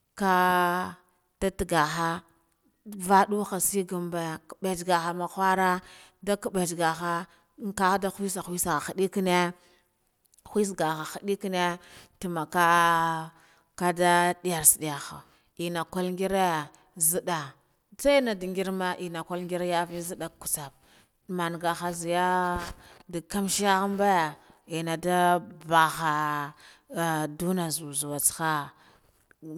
Khe dadigaha nva duha sigunbe kubb goha nda kabbich ngaha ngaha khusa khusa hidikine khus ngaha hidikime, tama kah kah dudiyarsa diyaha kal ngira nzidda ntsana ndan ngir ma enna kal adun ngiri yafi nzidda kutsap manga hajiya ndak kamshe yambe, enna nda nvaha ah ndina zuwa tsaha